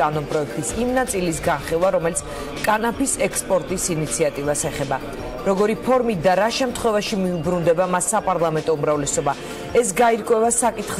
კანონპროექტის იმ ნაწილის განხევა, რომელიც კანაფის ექსპორტის ინიციატივას ეხება. როგორი ფორმით და რა შემთხვევაში მიუბრუნდება მას საპარლამენტო უმრავლესობა? ეს გაირკვევა საკითხზე